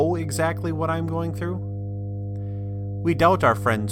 exactly what I'm going through? We doubt our friends